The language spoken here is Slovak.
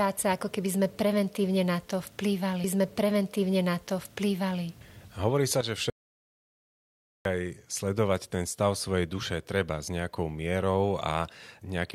práce, ako keby sme preventívne na to vplývali. Hovorí sa, že všetko aj sledovať ten stav svojej duše treba s nejakou mierou a nejakým